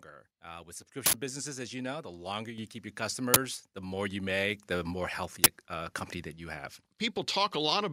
longer. Uh, with subscription businesses, as you know, the longer you keep your customers, the more you make, the more healthy uh, company that you have. People talk a lot